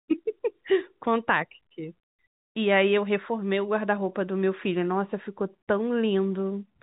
Contact. E aí eu reformei o guarda-roupa do meu filho. Nossa, ficou tão lindo.